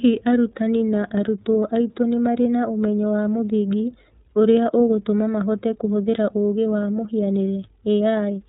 arutani na arutwo aitũ nĩ marĩ na ũmenyo wa mũthingi ũrĩa ũgatũma mahote kũhũthĩra ũũgĩ wa mũhianĩre (AI)